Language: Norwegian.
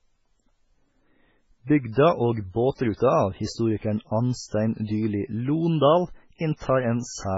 "Bygda og båtruta" av historikeren Anstein Dyrli Lohndal inntar en